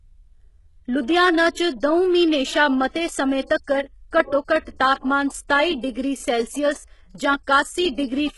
लुधियाना च द'ऊं म्हीनें शा मते समें तक्कर घट्टोघट्ट तापमान सताई डिग्री सेल्सियस जां कासी डिग्री